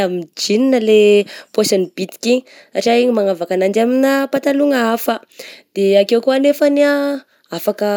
amin'ny jeans le pôsiny bitika igny, satria igny manakava ananjy ah amigna patalogna hafa, de akeo ko anefany ah afaka